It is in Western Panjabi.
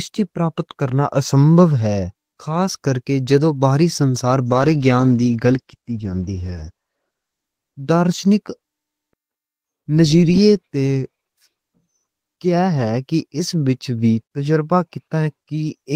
پروشٹی پرابت کرنا اسمبھ ہے۔ خاص کر کے جو باہری سنسار بارے گیان دی گل کیتی جاندی ہے۔ دارشنک نظریئے تے یہ ہے کہ اِس وچ بھی تجربہ کیتا ہے۔ کی